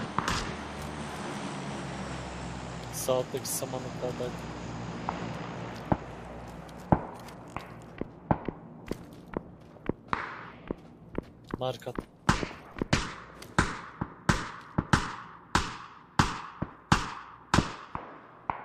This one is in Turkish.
Sağdaki samanlıklardaydı. Markat.